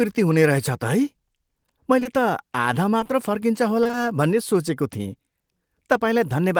फिर्ती हुने रहेछ त है? मैले त आधा मात्र फर्किन्छ होला भन्ने सोचेको थिएँ। तपाईँलाई धन्यवाद